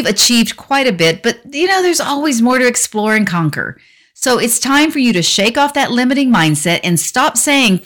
achieved quite a bit, but you know, there's always more to explore and conquer. So it's time for you to shake off that limiting mindset and stop saying